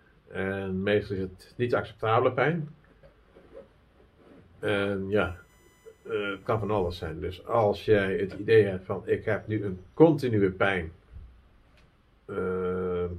En meestal is het niet acceptabele pijn. En ja, eh, het kan van alles zijn. Dus als jij het idee hebt van ik heb nu een continue pijn. Uh,